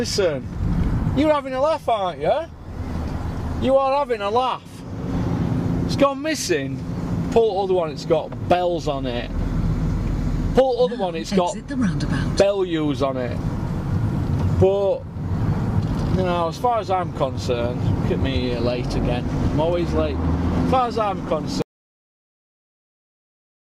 listen, you're having a laugh, aren't you? You are having a laugh. It's gone missing. Pull other one, it's got bells on it. Pull other one, it's got the roundabout. on it. But, you know, as far as I'm concerned, look at me late again. I'm always late. As far as I'm concerned,